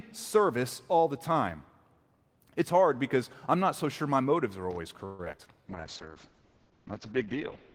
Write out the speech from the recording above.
service all the time. It's hard because I'm not so sure my motives are always correct when I serve. that's a big deal,